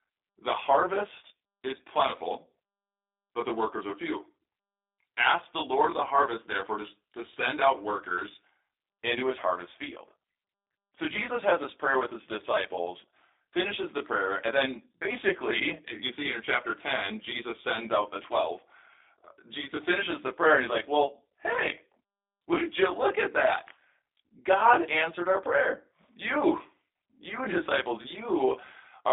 The harvest is plentiful, but the workers are few. Ask the Lord of the harvest, therefore, to, to send out workers into his harvest field. So Jesus has this prayer with his disciples, finishes the prayer, and then basically, you see in chapter 10, Jesus sends out the 12. Jesus finishes the prayer and he's like, Well, hey, would you look at that? God answered our prayer. You, you disciples, you